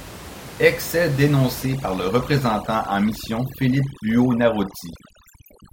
Excès dénoncés par le représentant en mission Philippe Buonarroti.